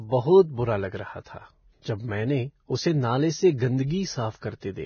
बहुत बुरा लग रहा था जब मैंने उसे नाले से गंदगी साफ करते